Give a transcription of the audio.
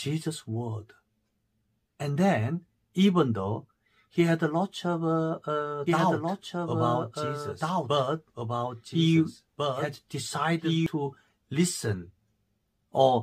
Jesus word. And then, even though he had a lot of uh, uh, doubt about Jesus, but he had decided to listen or